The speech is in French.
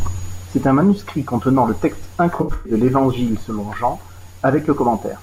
C'est un manuscrit contenant le texte incomplet de l'Évangile selon Jean avec le commentaire.